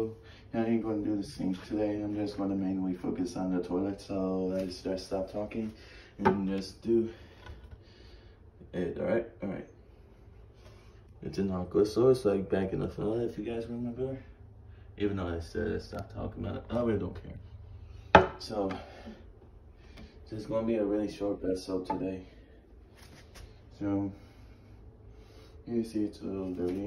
I ain't gonna do the same today. I'm just gonna mainly focus on the toilet. So I just, just stop talking and just do it. Alright, alright. It's not good. so it's like back in the fall if you guys remember. Even though I said I stopped talking about it, I really don't care. So this is gonna be a really short episode today. So you see it's a um, little dirty,